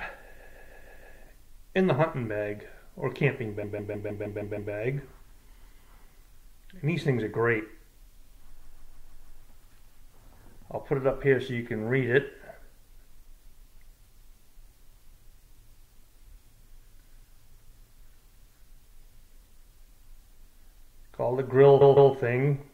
in the hunting bag or camping bag. And these things are great. I'll put it up here so you can read it. Called the grill thing.